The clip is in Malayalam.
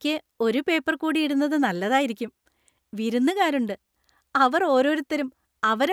ഒരു പേപ്പര്‍ കൂടി ഇടുന്നത് നല്ലതായിരിക്കും! വിരുന്നുകാരുണ്ട്. അവര്‍ ഓരോരുത്തരും